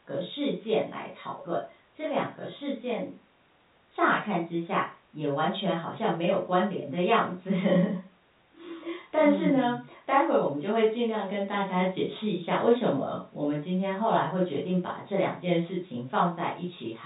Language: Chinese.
个事件来讨论，这两个事件乍看之下也完全好像没有关联的样子。但是呢，待会我们就会尽量跟大家解释一下，为什么我们今天后来会决定把这两件事情放在一起